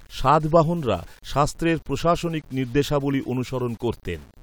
সাতবাহনরা শাস্ত্রের প্রশাসনিক নির্দেশাবলী অনুসরণ করতেন।